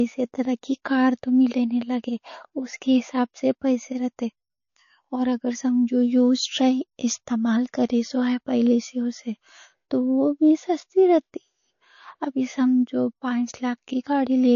کیسے طرح کی کار تمہیں لینے لگے، اس کے حساب سے پیسے رہتے۔ اور اگر سمجھو استعمال کی ہے پہلے سے، تو وہ بھی سستی رہتی۔ ابھی سمجھو پانچ لاکھ کی کاری لے،